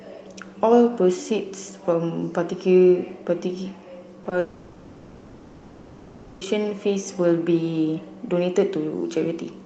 all proceeds from participation fees will be donated to charity